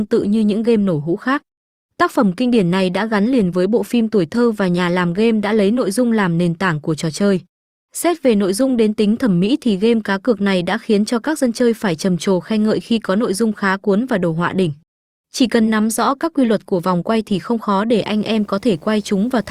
tự như những game nổ hũ khác. Tác phẩm kinh điển này đã gắn liền với bộ phim tuổi thơ và nhà làm game đã lấy nội dung làm nền tảng của trò chơi. Xét về nội dung đến tính thẩm mỹ thì game cá cược này đã khiến cho các dân chơi phải trầm trồ khen ngợi khi có nội dung khá cuốn và đồ họa đỉnh. Chỉ cần nắm rõ các quy luật của vòng quay thì không khó để anh em có thể quay chúng và